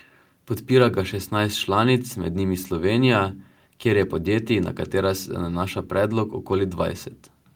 Podpira ga šestnajst članic, med njimi Slovenija, kjer je podjetij, na katera se nanaša predlog, okoli dvajset.